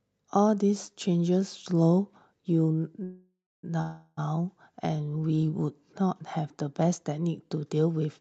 all these changes slow you now and we would not have the best technique to deal with